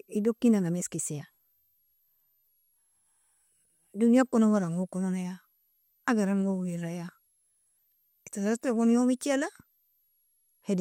idokinanga meskisiya doniakon awrangokonya agarangon weirrya aitasarat gon youm ijela